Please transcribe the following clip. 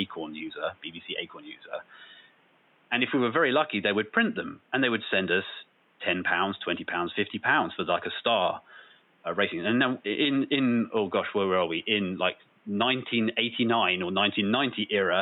Acorn User, BBC Acorn User. And if we were very lucky, they would print them and they would send us ten pounds, twenty pounds, fifty pounds for like a star uh, rating. And now in in oh gosh, where are we? In like 1989 or 1990 era,